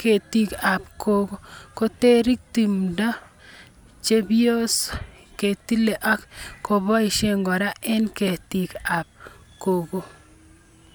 ketik ab koko koterit ,timdo che pios ketile ak keposhe kora eng' ketik ab koko